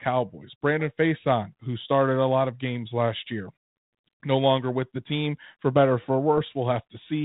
Cowboys. Brandon Facyson, who started a lot of games last year, no longer with the team for better for worse. We'll have to see.